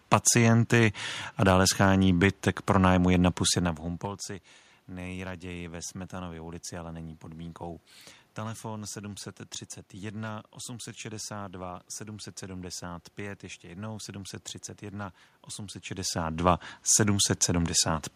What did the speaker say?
pacienty a dále schání byt k pronájmu 1 plus 1 v Humpolci, nejraději ve Smetanově ulici, ale není podmínkou. Telefon 731 862 775, ještě jednou 731 862 775.